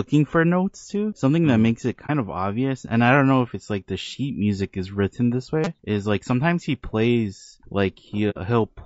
looking for notes too. Something that mm-hmm. makes it kind of obvious, and I don't know if it's like the sheet music is written this way. Is like sometimes he plays like he uh, he'll